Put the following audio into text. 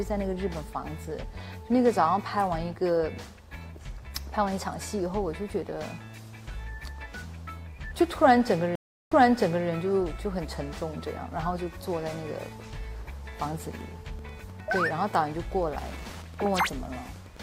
在那个日本房子，那个早上拍完一个，拍完一场戏以后，我就觉得，就突然整个人就就很沉重这样，然后就坐在那个房子里。对，然后导演就过来问我怎么了，